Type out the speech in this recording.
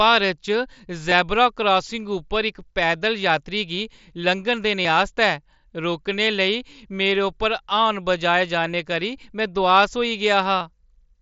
भारत च zebra crossing उप्पर इक पैदल यात्री गी लंघन देने आस्तै रुकने लेई मेरे उप्पर हार्न बजाए जाने करी में दुआस होई गेआ हा।